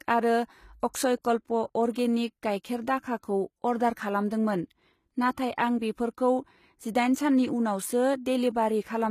आरो अक्षयकल्प अर्गेनिक गायखेर दाखाखौ अर्डार खालामदोंमोन, नाथाय आं बेफोरखौ जिदाइन साननि उनावसो डेलिबारि